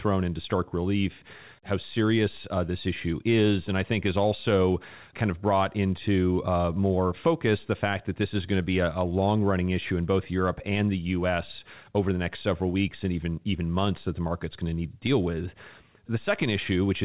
thrown into stark relief how serious uh, this issue is. And I think is also kind of brought into uh, more focus the fact that this is going to be a, a long running issue in both Europe and the US over the next several weeks and even, even months that the market's going to need to deal with. The second issue, which